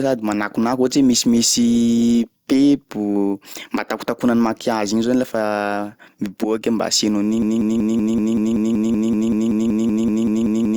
sady manakonako ohatry hoe misimisy pempo mba takotakonan'ny makiazy igny zany lafa miboaka i mba asianao an'igny